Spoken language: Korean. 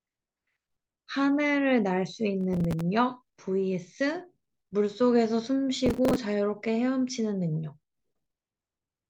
하늘을 날 수 있는 능력 vs 물속에서 숨 쉬고 자유롭게 헤엄치는 능력.